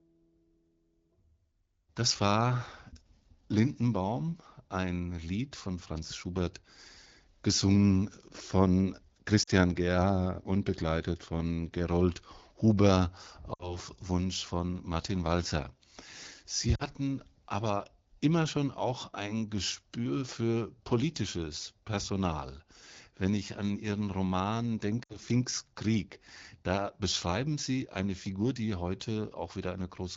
Das war Lindenbaum, ein Lied von Franz Schubert, gesungen von Christian Gerr und begleitet von Gerold Huber auf Wunsch von Martin Walzer. Sie hatten aber immer schon auch ein Gespür für politisches Personal. Wenn ich an Ihren Roman denke, Finks Krieg, da beschreiben Sie eine Figur, die heute auch wieder eine große